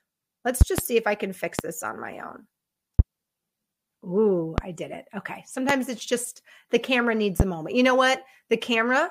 Let's just see if I can fix this on my own. Ooh, I did it. Okay. Sometimes it's just the camera needs a moment. You know what? The camera